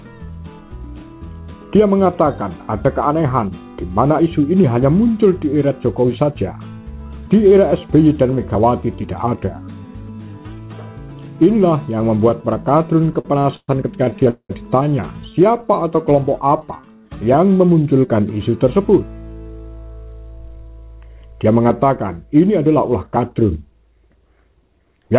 Dia mengatakan ada keanehan di mana isu ini hanya muncul di era Jokowi saja. Di era SBY dan Megawati tidak ada. Inilah yang membuat para kadrun kepanasan ketika dia ditanya siapa atau kelompok apa yang memunculkan isu tersebut. Dia mengatakan ini adalah ulah kadrun.